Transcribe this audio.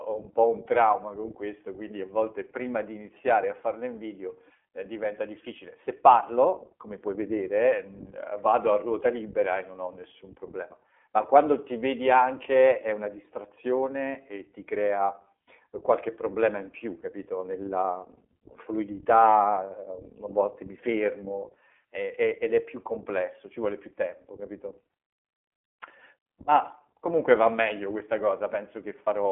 un po' un trauma con questo, quindi a volte prima di iniziare a farlo in video eh, diventa difficile. Se parlo, come puoi vedere, mh, vado a ruota libera e non ho nessun problema. Ma quando ti vedi anche è una distrazione e ti crea qualche problema in più, capito? Nella fluidità, eh, a volte mi fermo e- e- ed è più complesso, ci vuole più tempo, capito? Ma comunque va meglio questa cosa, penso che farò,